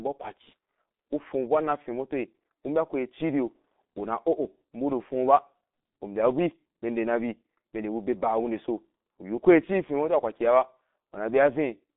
ba kwaki u fon bu ba na vin a motori u n bya ko aye ci ki yo, u dan o’o bu u ri fon ba umbya bu’i bye nde na bi, bye nde bu be bye gu nde so, uyi ko ko ye ci gi fin motor wa kwaki ya ba u na bī ya vin